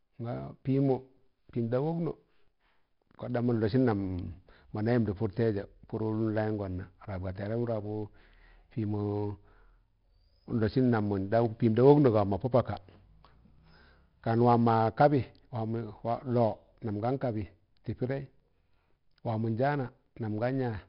nga pịmmọ pịmm da waknọ, ka ɗamọmm nlọsịn nam mọn da yimdụ kọ taịzẹ koɗịịn layụngọn na rap ga tẹrem rabụ pịmọ nlọsịn nam mọnda pịm da wọknọ ga waam mọ pọ paka kan waam ma kabị lọ nam gan kabị loo tị pụdaị waamọ njaana nan gaan ya